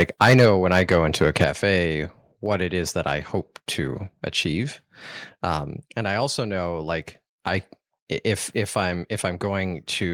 like i know when i go into a cafe what it is that i hope to achieve um, and i also know like i if if I'm if I'm going to